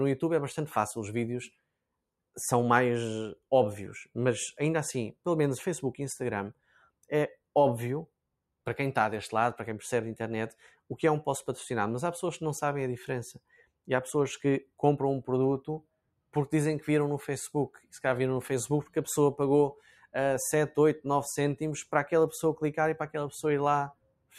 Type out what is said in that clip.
no YouTube é bastante fácil, os vídeos são mais óbvios, mas ainda assim, pelo menos Facebook e Instagram, é óbvio para quem está deste lado, para quem percebe a internet, o que é um posto patrocinado, mas há pessoas que não sabem a diferença e há pessoas que compram um produto porque dizem que viram no Facebook. E se calhar viram no Facebook porque a pessoa pagou uh, 7, 8, 9 cêntimos para aquela pessoa clicar e para aquela pessoa ir lá